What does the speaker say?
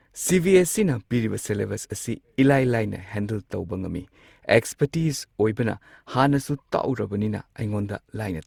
ꯁꯤ B S E ꯅ ꯄꯤꯔꯤꯕ ꯁꯦꯂꯦꯕꯁ ꯑꯁꯤ ꯏꯂꯥꯏ ꯂꯥꯏꯅ ꯍꯦꯟꯗꯜ ꯇꯧꯕ ꯉꯝꯃꯤ꯫ ꯑꯦꯛ꯭ꯁꯄꯔꯇꯤꯁ ꯑꯣꯏꯕꯅ ꯍꯥꯟꯅꯁꯨ ꯇꯥꯛꯎꯔꯕꯅꯤꯅ ꯑꯩꯉꯣꯟꯗ ꯂꯥꯏꯅ